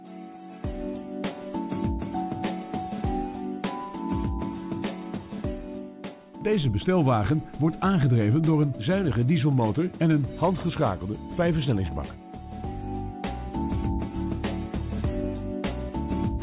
Deze bestelwagen wordt aangedreven door een zuinige dieselmotor en een handgeschakelde vijfversnellingsbak.